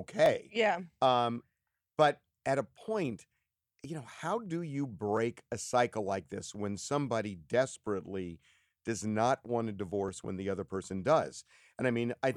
okay. Yeah. Um, but at a point, you know, how do you break a cycle like this when somebody desperately does not want a divorce when the other person does? And I mean, I